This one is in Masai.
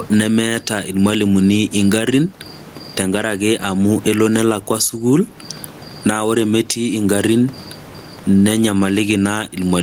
nemeata ilmwalimuni ing'arin, tenkaraki elo nelakwa sukuul, naa ore metii ingarin nenyamaliki naa